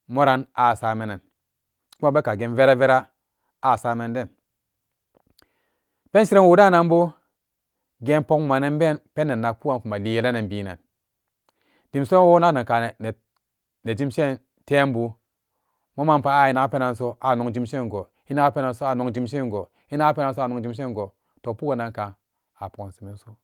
moran asamanan kuma be kagen vera vera a saman den penshiran wodananbao gen pokmananben pendennak pugan kumali yelanan binan dim sonanakka nejmshen tembu momapa a'a enaga penanso anong jimshingo enuga penanso anong jimshingo, enaga penanso anong jimshingo toh pugan anaganka a pogan semanso